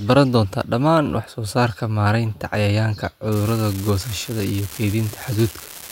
baran doontaa dhammaan wax soo saarka, maaraynta cayayaanka/cudurada, goosashada iyo kaydinta hadhuudhka."